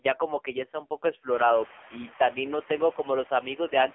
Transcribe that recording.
ya como que ya está un poco explorado. Y también no tengo como los amigos de antes,